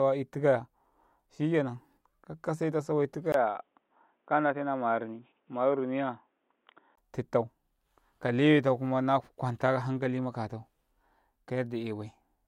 sawa'i, tikaya shikenan ka kase ta sawa'i tikaya kannate na maya rini, mayu riniya tiɗtau kalewe tau kuma na kwanta hankali makatau kayadda yewai